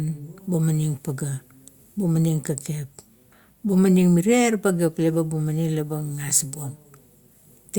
bumaning pagea bumaning kekep bumaning mirie pageap la ba gagas buong,